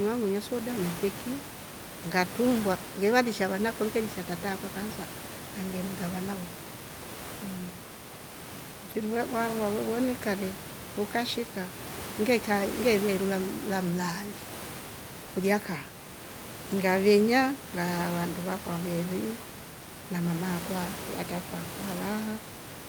inywa soda na keki ngatrumbua yo valesha vana fo ngelisha tata akwa kwansa na nganeeninga vana vo mmm, mfiri wa- wa we wonika le ukashika ngeekya nge vyaa iru la mlaali kulya kaa ngavenya ngaa vandu vakwa veeri na mama akwa atrafa ngavaha